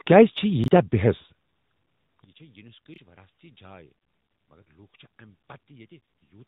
کیٛاز چھ ییٖتیٛاہ بےٚحٮ۪س؟ یہ چھےٚ یونیسکو ہٕچ وراثتی جاے مگر لوٗکھ چھ امہ پتہٕ تہ ییٚتہ یوٗتاہ